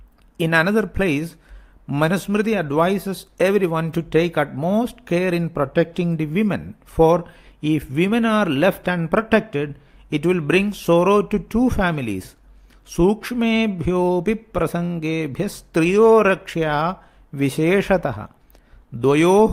In another place, Manusmriti advises everyone to take utmost care in protecting the women, for if women are left unprotected, it will bring sorrow to two families. सूक्ष्मेभ्योऽपि प्रसङ्गेभ्यः स्त्रियो रक्ष्या विशेषतः do yo द्वयोः